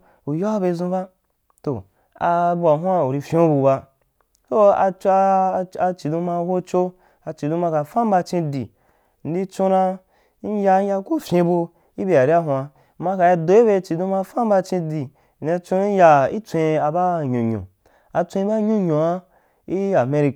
u yau beʒun ba toh abua huan uri fyiun budʒun ba so a chidon ma hocho a chidum ma ka fam ba chīndi ndi chon ra m ya m ya ka fyin bu i bea ria huan mna ka doi be chidun ma ka farn bachi ndi mna chun mya atswin baa nyo nyo atswen ba nyo-nyoa ki america,